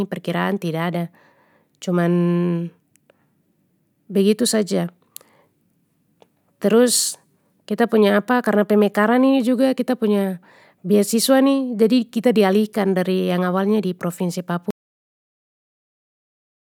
perkiraan tidada cuman, begitu saja. Terus kita punya karna pemekaran ini juga kita punya beasiswa ni jadi kita dialihkan dari yang awalnya di provinsi papua